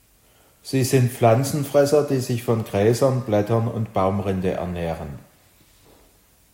Sie sind Pflanzenfresser, die sich von Gräsern, Blättern und Baumrinde ernähren.